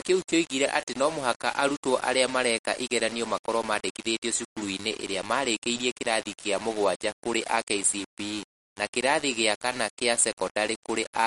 kĩu kĩoigire atĩ no mũhaka arutwo arĩa mareka ĩgeranio makorwo maandĩkithĩtio cukuru-inĩ ĩrĩa Marĩkĩirie kĩrathi kĩa mũgwanja kũrĩ a KCPE na kĩrathi gĩa kana kĩa cekondarĩ kũrĩ a